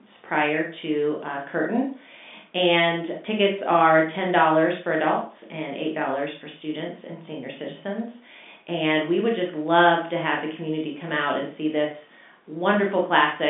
prior to uh, curtain. And tickets are $10 for adults and $8 for students and senior citizens. And we would just love to have the community come out and see this wonderful classic